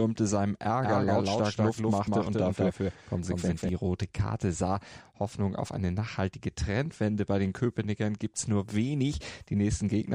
seinem Ärger lautstark Luft machte und dafür konsequent die rote Karte sah. Hoffnung auf eine nachhaltige Trendwende bei den Köpenickern gibt's nur wenig. Die nächsten Gegner